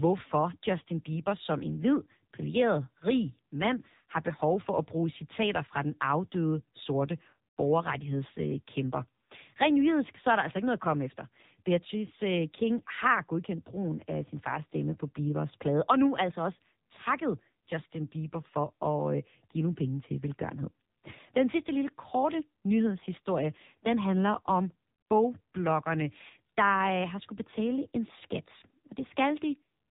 hvorfor Justin Bieber som en hvid, privilegeret, rig mand har behov for at bruge citater fra den afdøde sorte borgerrettighedskæmper. Øh, Rent juridisk, så er der altså ikke noget at komme efter. Beatrice øh, King har godkendt brugen af sin fars stemme på Biebers plade, og nu altså også takket Justin Bieber for at øh, give nogle penge til velgørenhed. Den sidste lille korte nyhedshistorie, den handler om bogbloggerne, der øh, har skulle betale en skat. Og det skal de